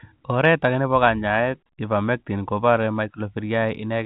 Oret age nebo kanyaet, ivermectin, kobore microfilariae ineken.